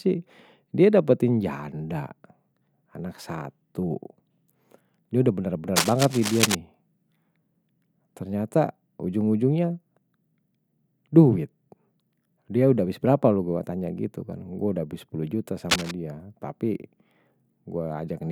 sih, dia dapetin janda anak satu. Ini udah bener-bener banget nih dia nih. Ternyata, ujung-ujungnya duit. Dia udah habis berapa, lu gue tanya gitu kan gue udah habis sepuluh juta sama dia, tapi gue ajak